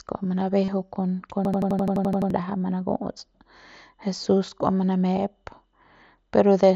kua malabejeu kon kon manadajam manaku'uts jesús kua manamep pero deuk